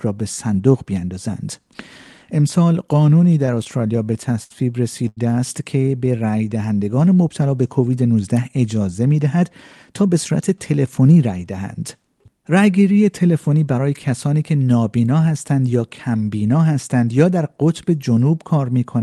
را به صندوق بیاندازند امسال قانونی در استرالیا به تصویب رسیده است که به رای دهندگان مبتلا به کووید 19 اجازه می دهد تا به صورت تلفنی رای دهند. رایگیری تلفنی برای کسانی که نابینا هستند یا کمبینا هستند یا در قطب جنوب کار می